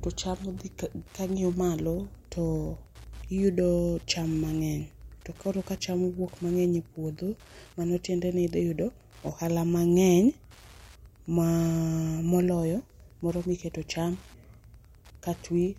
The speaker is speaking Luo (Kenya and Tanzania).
to cham odhi kangiyo malo tiyudo cham mang'eny to koro ka cham wuok mang'eny e puodho mano tiendeni idhi yudo ohala mang'eny ma moloyo moro miketo cham kati